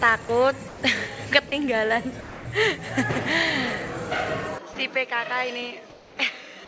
takut ketinggalan si PKK ini